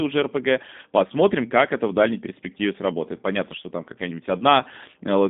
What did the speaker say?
у JRPG. Посмотрим, как это в дальней перспективе сработает. Понятно, что там какая-нибудь одна э,